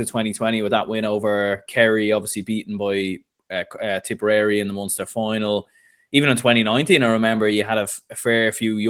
to 2020 with that win over Kerry, obviously beaten by uh, uh, Tipperary in the Munster final. Even in 2019, I remember you had a, f- a fair few